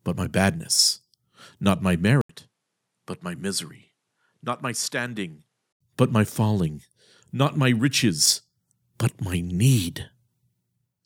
but my badness, not my merit, but my misery, not my standing, but my falling, not my riches, but my need.